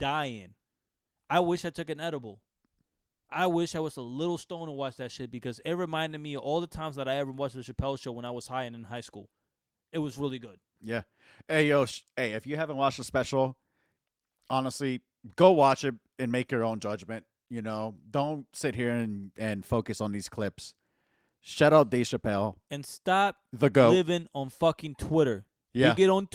dying. I wish I took an edible. I wish I was a little stoned to watch that shit because it reminded me of all the times that I ever watched the Chappelle show when I was high and in high school. It was really good. Yeah. Hey yo, sh- hey, if you haven't watched the special, honestly, go watch it and make your own judgment. You know, don't sit here and, and focus on these clips. Shout out Dave Chappelle and stop the go living on fucking Twitter. Yeah. You get on